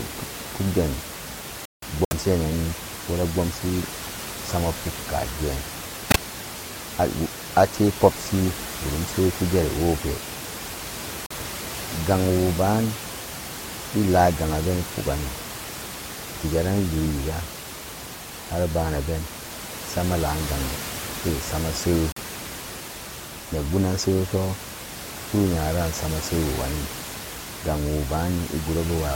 puk den gbumshe nane gbam shi sama pula kagen awo ate pukshi suku gera wope gan woban ilagan abeni puk gan nan dageran juyiga har banarben sama lanne a same ze ne gunan seso so nyaran sama se iwo hanan ganwo bani igura